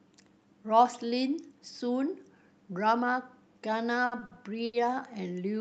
Rosaline Soon Rama Kannabiran and Liu